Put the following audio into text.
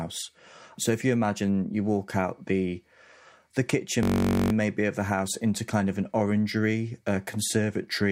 house. So if you imagine you walk out the the kitchen maybe of the house into kind of an orangery, a conservatory,